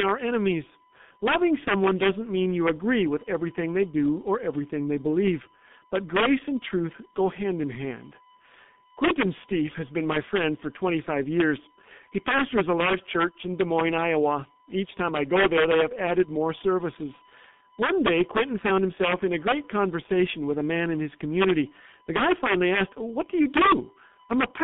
our enemies. Loving someone doesn't mean you agree with everything they do or everything they believe, but grace and truth go hand in hand. Quentin Steef has been my friend for 25 years. He pastors a large church in Des Moines, Iowa. Each time I go there, they have added more services. One day, Quentin found himself in a great conversation with a man in his community. The guy finally asked, What do you do? I'm a